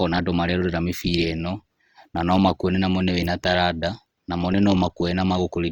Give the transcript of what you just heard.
na andũ marerorera mĩbira ĩno, na no makuone na mone wĩna taranda, na mone no makuoye na magũkũrĩrie